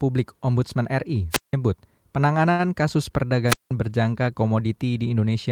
Publik Ombudsman RI menyebut, penanganan kasus perdagangan berjangka komoditi di Indonesia